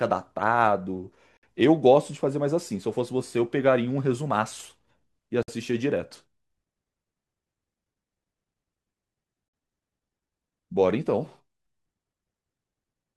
datado. Eu gosto de fazer mais assim. Se eu fosse você, eu pegaria um resumaço e assistia direto. Bora então.